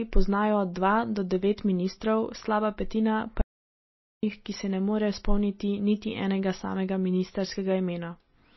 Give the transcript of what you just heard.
poznajo od dva do devet ministrov, slaba petina pa takšnih, ki se ne more spomniti niti enega samega ministrskega imena.